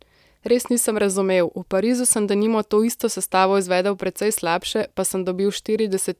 Res nisem razumel, v Parizu sem denimo to isto sestavo izvedel precej slabše, pa sem dobil štiri